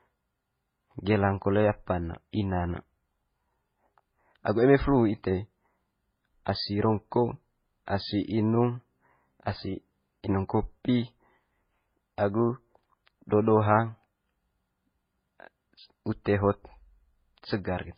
Gelang kole apa'n ne ina ne, agu eme flu ite asi rongko, asi inung, asi inung kopi agu do do hang ute hot segar keta.